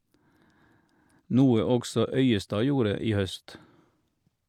Noe også Øyestad gjorde i høst.